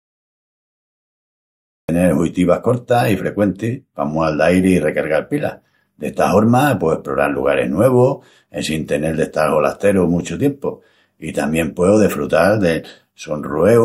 días tenel huitivas cortas i frecuentis, pa mual d'airis i recargal pilas. D'esta horma, pueu esproral lugaris nuevus en sin tenel d'estal holasteru muchu tiempu, i tamién pueu desfrutal del sonrueu